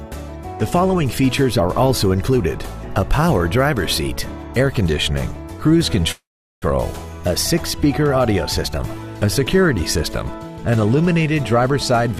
The following features are also included, a power driver seat, air conditioning, cruise control, a six-speaker audio system, a security system, an illuminated driver's side